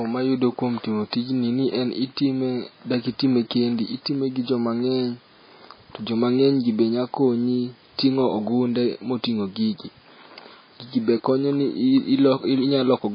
mayudo kuom timo tijni ni en itime, dak itime kendi. Itime gi joma ng'eny., to joma ng'eny gi be nya konyi ting'o ogunde moting'o gigi. Gigi be konyo ni inyaloko